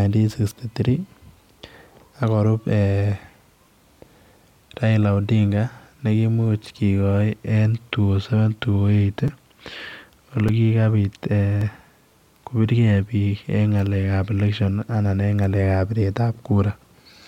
Nitin sigisti tirii akorub Raila Odinga nekimuch kegoi en two thousand and seve ,two thousand and eight olekikabit kobirgei bik en ngalek ab leshen ak ngalek ab biret ab kura